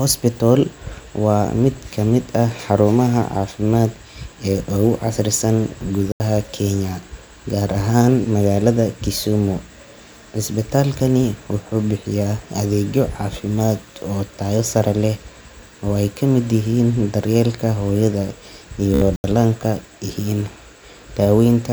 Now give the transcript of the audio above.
Hospital waa mid ka mid ah xarumaha caafimaad ee ugu casrisan gudaha Kenya, gaar ahaan magaalada Kisumu. Cisbitaalkani wuxuu bixiyaa adeegyo caafimaad oo tayo sare leh oo ay ka mid yihiin daryeelka hooyada iyo dhallaanka, daaweynta